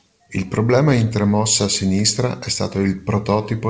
Il problema in tre mosse a sinistra è stato il "prototipo"